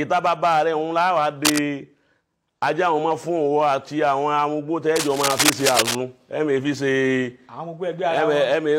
ìtaba bá rẹ̀ ń láwàá de ajá àwọn máa fún òwò àti àwọn amúgbó tẹ́jọ máa fi ṣe àsun ẹ̀mí fi ṣe